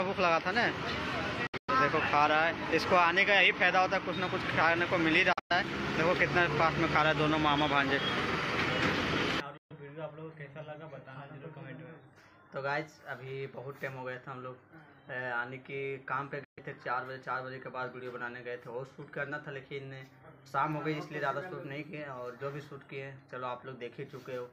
भूख लगा था ना तो देखो खा रहा है इसको आने का यही फ़ायदा होता है कुछ ना कुछ खाने को मिल ही जाता है देखो कितना पास में खा रहा है दोनों मामा भांजे आप लोग कैसा लगा बताना जरूर कमेंट में तो गाइज अभी बहुत टाइम हो गया था हम लोग हाँ। यानी कि काम पे थे चार बजे चार बजे के बाद वीडियो बनाने गए थे वो शूट करना था लेकिन शाम हो गई इसलिए हाँ, ज़्यादा शूट नहीं किए और जो भी शूट किए चलो आप लोग देख ही चुके हो